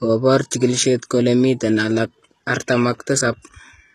Kobor chikilishet kole miten alak 47.